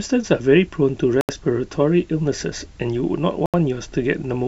hamsters are very prone to respiratory illnesses and you would not want yours to get